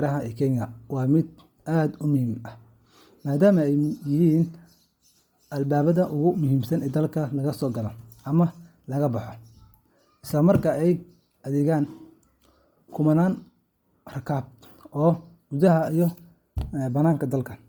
ee Kenya waa mid aad muhiim u ah maadaama ay yihiin albaabada ugu muhiimsan ee dalka laga soo galo ama laga baxo, isla markaana ay adeegaan kumannaan rakaab ah oo gudaha iyo dibedda u kala socda.